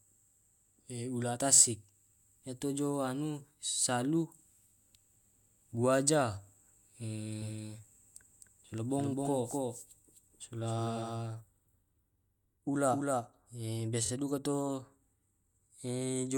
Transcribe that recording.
e ula tasik iya to jo saluk buaja, sula bongkok, solla ula biasa duka to jo